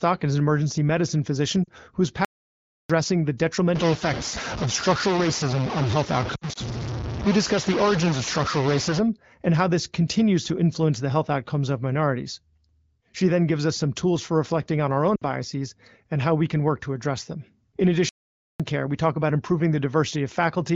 is an emergency medicine physician who is passionate addressing the detrimental effects of structural racism on health outcomes. We discuss the origins of structural racism and how this continues to influence the health outcomes of minorities. She then gives us some tools for reflecting on our own biases and how we can work to address them. In addition care, we talk about improving the diversity of faculty